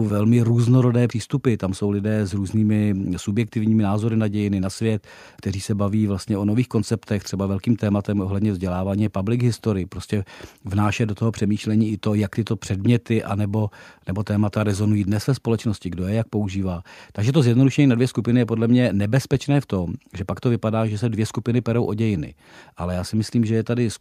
velmi různorodé přístupy, tam jsou lidé s různými subjektivními názory na dějiny, na svět, kteří se baví vlastně o nových konceptech, třeba velkým tématem ohledně vzdělávání public history, prostě vnášet do toho přemýšlení i to, jak tyto předměty a nebo témata rezonují dnes ve společnosti, kdo je jak používá. Takže to zjednodušení na dvě skupiny je podle mě nebezpečné v tom, že pak to vypadá, že se dvě skupiny perou o dějiny. Ale já si myslím, že je tady